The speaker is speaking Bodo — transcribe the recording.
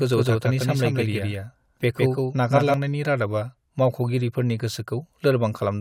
गोजौ थाखोनि सामलायगिरिया बेखौ नागारलांनायनि रादाबा मावख'गिरिफोरनि गोसोखौ लोर्बां